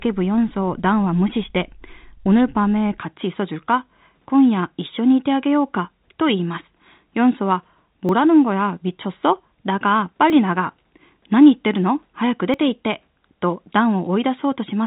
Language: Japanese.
ぶ4層ンは無視して、오늘밤에같이있어줄까今夜一緒にいてあげようかと言います。4層は、뭐라는거야미쳤어나가빨리나가何言ってるの早く出て行ってとダンを追い出そうとしま